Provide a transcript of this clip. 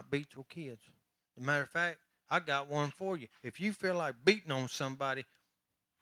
beat your kids. As a matter of fact, I got one for you. If you feel like beating on somebody,